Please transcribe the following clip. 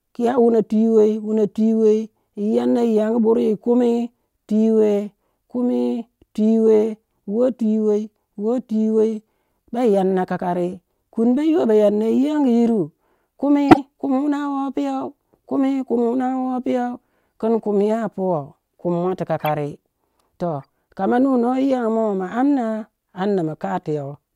kiya wuna twi wei yi yanna yiyang buru, yi kumi twi we, kumi twi wei, woh twi wei, woh twi wei ba yanna kakari. Kunba yiwa ba yanna yiyangu yiru, kumi, kumi wuna wopiau, kumi wuna wo pieu, kin kumi ya pou kumi muati kakari to kama nuyi noh yiyayangu mou ma amna, amna ma ka tiyau